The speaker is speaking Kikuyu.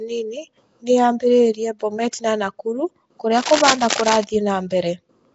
inini nĩ yambĩrĩirie Bomet na Nakuru kũrĩa kũhanda kũrathĩe na mbere.